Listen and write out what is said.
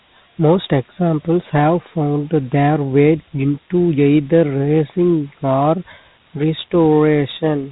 Most examples have found their way into either racing or restoration.